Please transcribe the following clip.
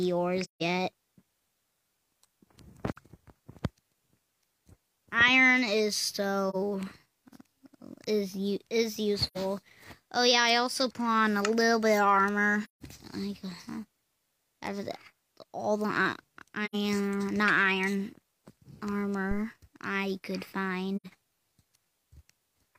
the ores yet. Iron is so is is useful. Oh yeah, I also pawn a little bit of armor. Like, uh, all the iron, uh, not iron, armor I could find.